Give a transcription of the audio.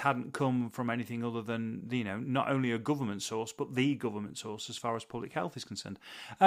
hadn't come from anything other than you know not only a government source but the government source as far as public health is concerned.